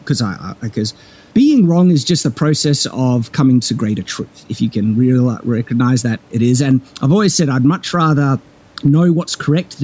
because I because being wrong is just the process of coming to greater truth. If you can really recognize that it is, and I've always said I'd much rather know what's correct